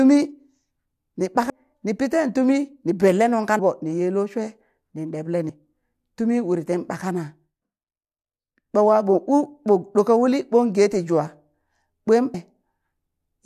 Tumi ni ɓakani ni pi ten tumi ni benle nung kanak ɓo niye lo shwa ni debleni tumi uri tin ɓakana ɓawa ɓo u ɓo ɗoka uli ɓon ge ti jwa ɓwen